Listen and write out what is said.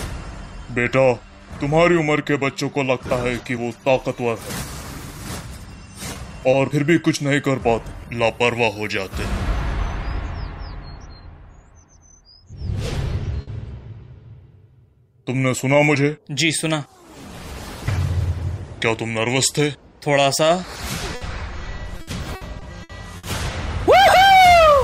बेटा तुम्हारी उम्र के बच्चों को लगता है कि वो ताकतवर है और फिर भी कुछ नहीं कर पाते लापरवाह हो जाते हैं तुमने सुना मुझे जी सुना क्या तुम नर्वस थे थोड़ा सा